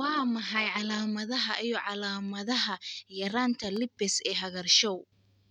Waa maxay calaamadaha iyo calaamadaha yaraanta lipase ee cagaarshow?